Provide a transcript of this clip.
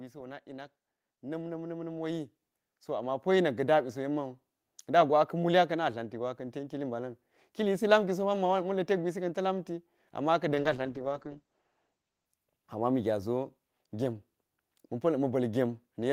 gwisiwo na̱kyi nam nam nam woyi amma poyi na̱kga̱ ɗȝa̱su yekma̱u ɗȝa̱go aka̱ muli aka̱na̱ tlanti gwa̱ka̱n ten kili ba̱la̱n kili lamkiso pa̱nma ma̱lla̱ tekgui sika̱n ta̱ la̱mti amma aka̱ ɗanga̱ tla̱nti gwakan, amma mi gyaȝiwo gem ma̱ pa̱l ba̱l gem